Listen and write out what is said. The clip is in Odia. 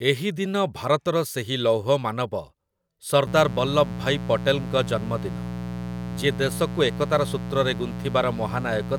ଏହିଦିନ ଭାରତର ସେହି ଲୌହମାନବ, ସର୍ଦ୍ଦାର୍ ବଲ୍ଲଭଭାଇ ପଟେଲ୍‌ଙ୍କ ଜନ୍ମଦିନ, ଯିଏ ଦେଶକୁ ଏକତାର ସୂତ୍ରରେ ଗୁନ୍ଥିବାର ମହାନାୟକ